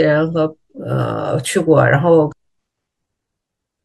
人和呃去过，然后我